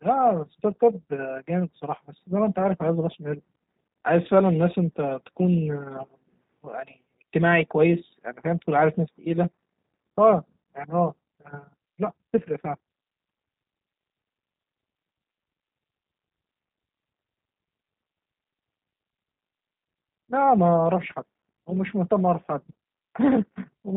اه ستارت اب آه، جامد صراحه بس زي ما انت عارف عايز راس مال عايز فعلا ناس انت تكون آه، يعني اجتماعي كويس يعني فاهم تكون عارف ناس تقيلة اه يعني اه آه، لا تفرق فعلا لا ما اعرفش حد ومش مهتم اعرف حد